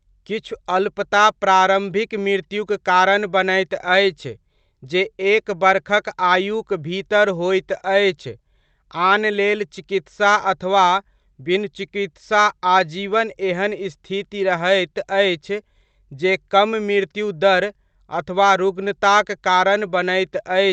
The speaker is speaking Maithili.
किछु अल्पता प्रारम्भिक मृत्युक कारण बनैत अछि जे एक बरखक आयुक भीतर होइत अछि, आन लेल चिकित्सा अथवा बिनु चिकित्सा आजीवन एहन स्थिति रहैत अछि जे कम मृत्यु दर अथवा रुग्णताक कारण बनैत अछि।